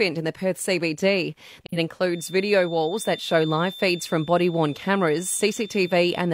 in the Perth CBD. It includes video walls that show live feeds from body worn cameras, CCTV, and the